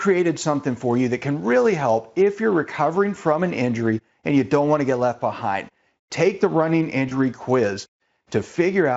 created something for you that can really help if you're recovering from an injury and you don't want to get left behind. Take the running injury quiz to figure out